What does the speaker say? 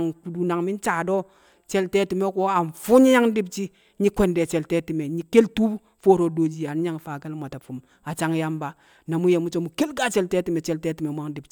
nang wu̱ nang mi̱ nsaa do̱ she̱l te̱ti̱me̱ ko̱ a fu̱ nƴi̱ yang di̱b shi̱. Nyi̱ kwe̱n de̱ she̱l te̱ti̱me̱ nyi̱ kel tu̱u̱ fooro dooshi yaa nyi̱ yang faake̱l mwata fu̱m a san Yamba. Na. mu̱ ye̱ mu̱ so̱ mu̱ kel nkaa she̱l te̱ti̱me̱, she̱l te̱ti̱me̱, nyi̱ yang di̱bshi̱